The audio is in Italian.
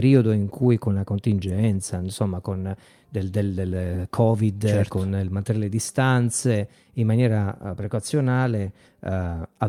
periodo in cui con la contingenza, insomma, con del, del, del Covid, certo. con il mantenere le distanze in maniera eh, precauzionale, uh, ha